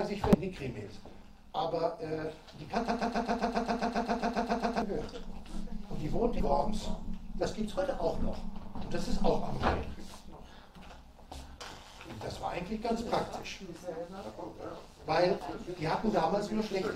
sich verliebt in die Krimis. Aber äh, die kannte gehört. Und die wohnte Worms. Das gibt es heute auch noch. Und das ist auch am Rhein. Das war eigentlich ganz praktisch. Weil die hatten damals nur schlechte